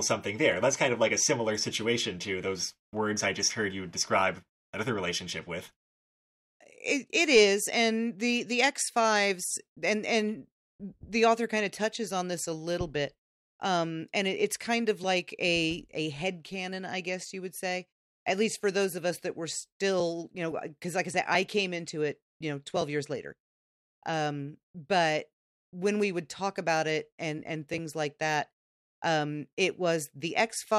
something there. That's kind of like a similar situation to those words I just heard you describe another relationship with. It, it is, and the the X fives, and and the author kind of touches on this a little bit, um, and it, it's kind of like a a head canon, I guess you would say, at least for those of us that were still, you know, because like I said, I came into it, you know, twelve years later, um, but when we would talk about it and and things like that, um, it was the X5s